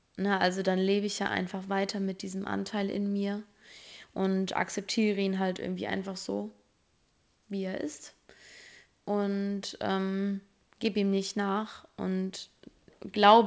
Na, ne, also dann lebe ich ja einfach weiter mit diesem Anteil in mir und akzeptiere ihn halt irgendwie einfach so, wie er ist. Und ähm, gebe ihm nicht nach und glaube